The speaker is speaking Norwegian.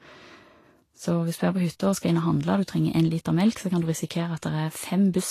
Så hvis du er på hytta og skal inn og handle, og du trenger én liter melk, så kan du risikere at der er fem